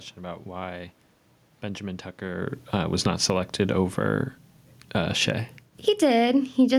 about why Benjamin Tucker uh, was not selected over uh, Shea. He did. He just